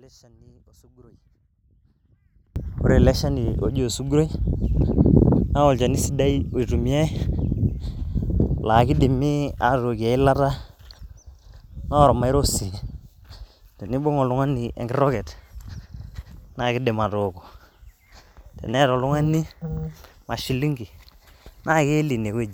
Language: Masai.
ore ele shani loji osugroi naa olchani sidai oitumiae laa kidimi atokie eilata naa ormairo sii .tenibung oltungani enkiroket naa kidim atooko. teneata oltungani mashilingi naa keelie ine wueji